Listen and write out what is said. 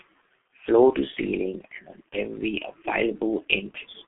floor-to-ceiling and on every available inch of